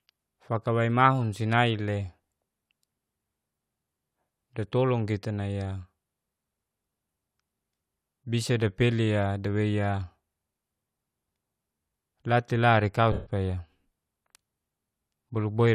fakawai mahun sinai'le tatolong kita nai'a bisa de pe'lia dawei'a latela rikau supaya boluk boi